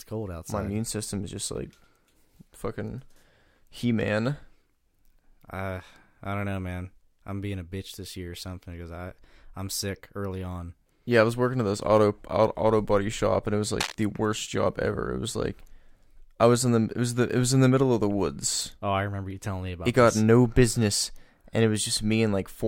cold outside. My immune system is just like fucking He Man. Uh, I don't know, man. I'm being a bitch this year or something because I I'm sick early on. Yeah, I was working at this auto auto body shop, and it was like the worst job ever. It was like I was in the it was the it was in the middle of the woods. Oh, I remember you telling me about. It this. got no business, and it was just me and like four